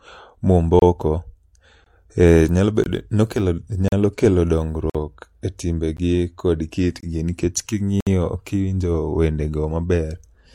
Mwomboko nyalo kelo dongruok e timbegi kod kitgi. Nikech king'iyo kiwinjo wendego maber,